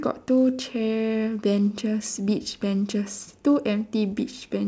got two chair benches beach benches two empty beach